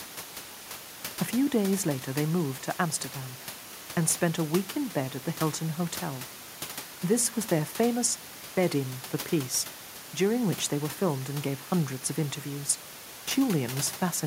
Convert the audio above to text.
A few days later, they moved to Amsterdam and spent a week in bed at the Hilton Hotel. This was their famous bed in for peace, during which they were filmed and gave hundreds of interviews. Julian was